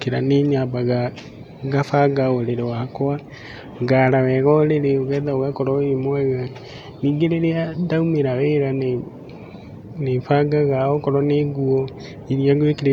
nĩnyambaga ngabanga ũrĩrĩ wakwa. Ngaara wega ũrĩrĩ nĩgetha ũgakorwo wĩ mwega. Ningĩ rĩrĩa ndaumĩra wĩra nĩbangaga akorwo nĩ nguo, iria ngwĩkĩrĩte